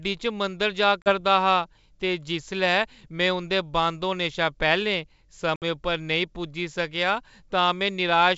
च मंदर जा करदा हा ते जिसलै में उंʼदे बंद होने शा पैह्‌लें समें उप्पर नेईं पुज्जी सकेआ तां में निराश